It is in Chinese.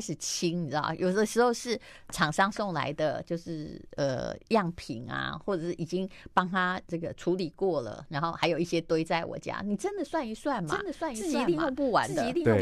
始清，你知道有的时候是厂商送来的，就是呃样品啊，或者是已经帮他这个处理过了，然后还有一些堆在我家。你真的算一算嘛，自己一定用不完的，对